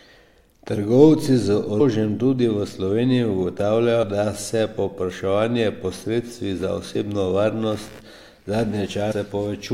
Trgovci z orožjem, tudi v Sloveniji, ugotavljajo, da se povpraševanje po sredstvih za osebno varnost zadnje čase povečuje.